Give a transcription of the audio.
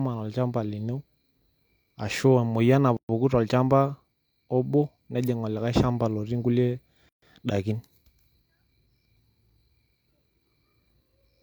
naman olchamba lino, ashu emoyian napuku tolchamba obo, nejing' olikae shamba lotii nkulie dakin.